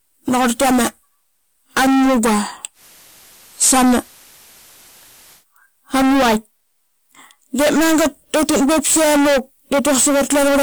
naqurl tama ama munga sama amu vaitk. De magat dutit ba semuk de da quasik uratle raqurla